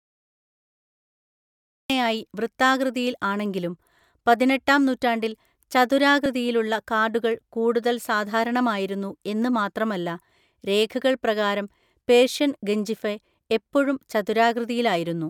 സാധാരണയായി വൃത്താകൃതിയില്‍ ആണെങ്കിലും, പതിനെട്ടാം നൂറ്റാണ്ടിൽ ചതുരാകൃതിയിലുള്ള കാർഡുകൾ കൂടുതൽ സാധാരണമായിരുന്നു എന്ന് മാത്രമല്ല രേഖകൾ പ്രകാരം പേർഷ്യൻ ഗഞ്ചിഫെ എപ്പോഴും ചതുരാകൃതിയിലായിരുന്നു.